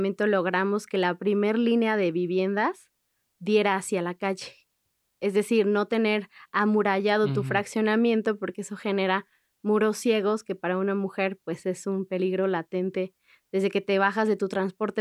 logramos que la primer línea de viviendas diera hacia la calle es decir, no tener amurallado tu fraccionamiento porque eso genera muros ciegos que para una mujer pues es un peligro latente. Desde que te bajas de tu transporte